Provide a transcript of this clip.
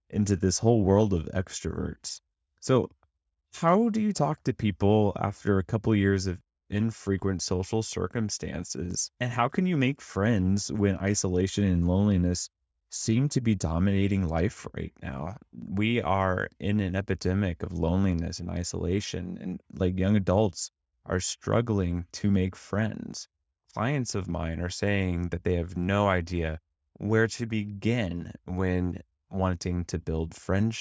into this whole world of extroverts. So, how do you talk to people after a couple years of infrequent social circumstances? And how can you make friends when isolation and loneliness seem to be dominating life right now? We are in an epidemic of loneliness and isolation, and like young adults are struggling to make friends. Clients of mine are saying that they have no idea where to begin when wanting to build